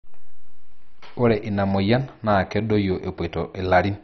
Ore ina moyian na kedoyio epoito ilarin.